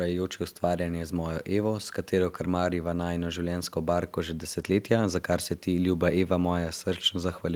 trajajoče ustvarjanje z mojo Evo, s katero krmariva najino življenjsko barko že desetletja, za kar se ti, ljuba Eva moja, srčno zahvaljujem!